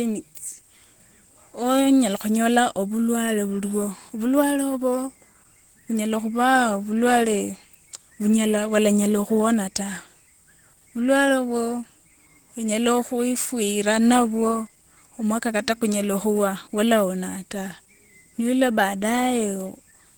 pandemics, oonyalokhunyola obulwale buliwo bulwale obwo bunyala khuba obulwale bunyala bwalanyala khuona ta, bulwale obwo onyila khwifira nabwo omwaka kata kunyala khuwa walaonaa ta, niula baadaye